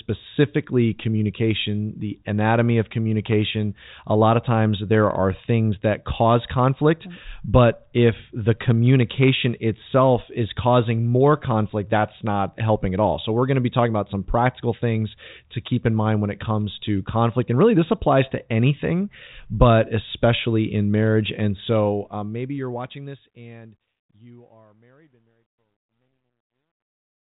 specifically communication, the anatomy of communication. A lot of times there are things that cause conflict, mm. but if the communication itself is causing more conflict, that's not helping at all. So we're going to be talking about some practical things to keep in mind when it comes to conflict. And really, this applies to anything, but especially in marriage. And so um, maybe you're watching this and you are married, been married for many, many years. I think this